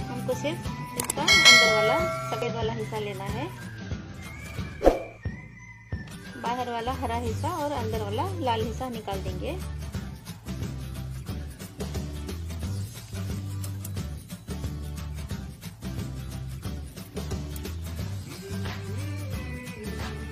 हमको सिर्फ इसका अंदर वाला सफेद वाला हिस्सा लेना है बाहर वाला हरा हिस्सा और अंदर वाला लाल हिस्सा निकाल देंगे